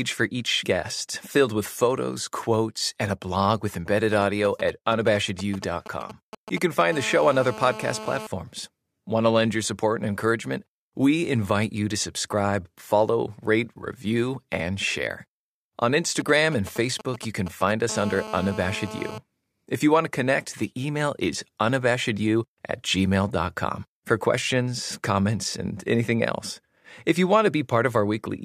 for each guest, filled with photos, quotes, and a blog with embedded audio at unabashedyou.com. You can find the show on other podcast platforms. Want to lend your support and encouragement? We invite you to subscribe, follow, rate, review, and share. On Instagram and Facebook, you can find us under Unabashed You. If you want to connect, the email is unabashedyou at gmail.com for questions, comments, and anything else. If you want to be part of our weekly